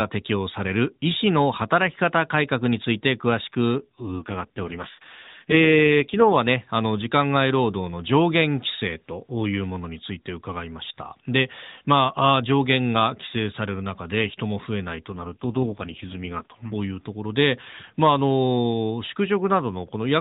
ら適用される医師の働き方改革について詳しく伺っております、えー、昨日はねあの時間外労働の上限規制というものについて伺いましたでまあ上限が規制される中で人も増えないとなるとどこかに歪みがというところで、まああの宿直などのこの夜